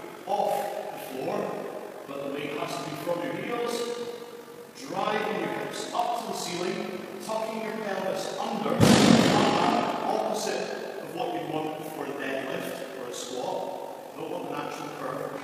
off the floor, but the weight has to be from your heels driving your hips up to the ceiling, tucking your pelvis under, opposite of what you'd want for a deadlift or a squat. Don't want the natural curve.